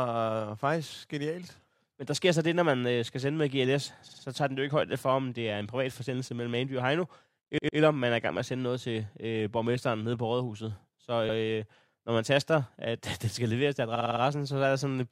ja. faktisk genialt. Men der sker så det, når man øh, skal sende med GLS, så tager den jo ikke højde for, om det er en privat forsendelse mellem Andy og Heino, eller om man er i gang med at sende noget til øh, borgmesteren nede på Rådhuset. Så øh, når man taster, at det skal leveres til adressen, så er der sådan en